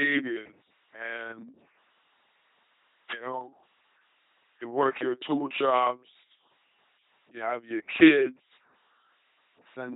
eighties, and you know, you work your two jobs, you have your kids, Send